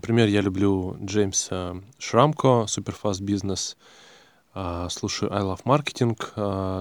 Например, я люблю Джеймса Шрамко, Superfast Business, э, слушаю I Love Marketing э,